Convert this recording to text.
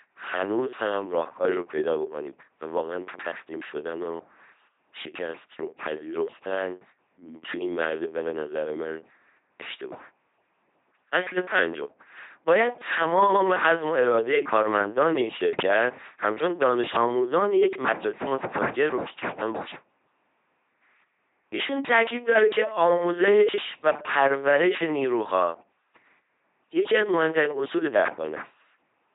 هنوز هم راهکاری رو پیدا بکنیم و واقعا تسلیم شدن و شکست رو پذیرفتن تو این مرده به نظر من اشتباهه اصل پنجم باید تمام از و اراده کارمندان یک شرکت همچون دانش آموزان یک مدرسه متوجه رشد کردن باشد ایشون تاکید داره که آموزش و پرورش نیروها یکی از مهمترین اصول دهگان است